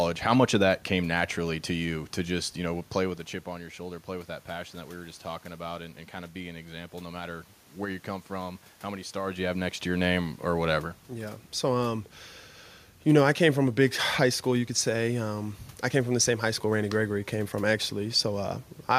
how much of that came naturally to you to just you know play with a chip on your shoulder, play with that passion that we were just talking about, and, and kind of be an example, no matter where you come from, how many stars you have next to your name, or whatever. Yeah. So um you know, I came from a big high school, you could say. Um, I came from the same high school Randy Gregory came from actually. So uh, I